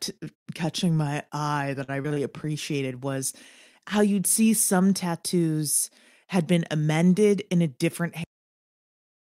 uh, catching my eye that I really appreciated was how you'd see some tattoos had been amended in a different